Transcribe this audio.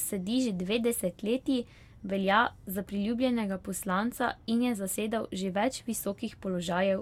sedi že dve desetletji, velja za priljubljenega poslanca in je zasedal že več visokih položajev